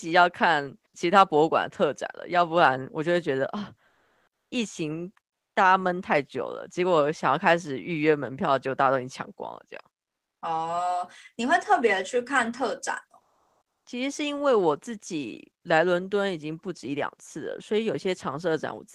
及要看其他博物馆特展了，要不然我就会觉得啊，疫情大家闷太久了，结果想要开始预约门票，就大家都已经抢光了这样。哦，你会特别去看特展哦？其实是因为我自己来伦敦已经不止一两次了，所以有些常设展我自